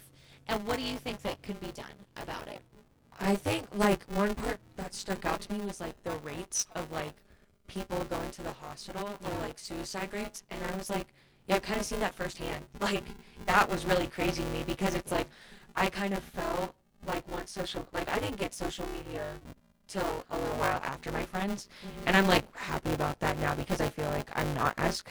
And what do you think that could be done about it? I think like one part that stuck out to me was like the rates of like people going to the hospital or yeah. like suicide rates. And I was like, yeah, I've kind of seen that firsthand. Like that was really crazy to me because it's yeah. like I kind of felt like once social like I didn't get social media till a little while after my friends mm-hmm. and I'm like happy about that now because I feel like I'm not as